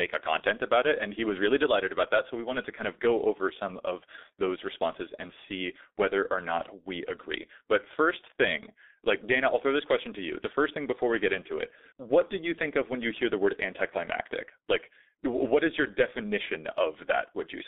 make a content about it and he was really delighted about that so we wanted to kind of go over some of those responses and see whether or not we agree but first thing like dana i'll throw this question to you the first thing before we get into it what do you think of when you hear the word anticlimactic like what is your definition of that would you